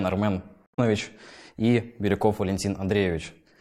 э, Армен Левонович и Бирюков Валентин Андреевич.